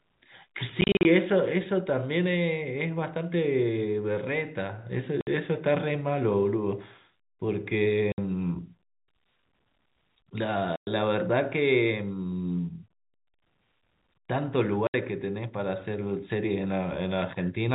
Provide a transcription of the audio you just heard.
sí, eso, eso también es, es bastante berreta. Eso, eso está re malo, boludo. Porque. mm, La, la verdad que mm, tantos lugares que tenés para hacer series en, la- en Argentina